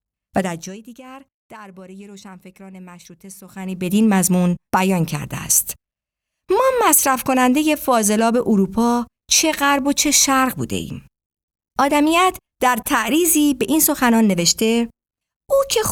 و در جای دیگر درباره روشنفکران مشروطه سخنی بدین مضمون بیان کرده است ما مصرف کننده فاضلاب اروپا چه غرب و چه شرق بوده ایم آدمیت در تعریزی به این سخنان نوشته او که